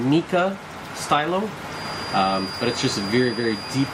Nika stylo, um, but it's just a very, very deep